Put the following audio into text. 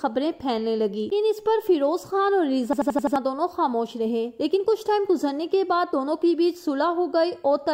खबरें फैलने लगी लेकिन इस पर फिरोज खान और अलीजा दोनों खामोश रहे लेकिन कुछ टाइम गुजरने के बाद दोनों के बीच सुलह हो गई और और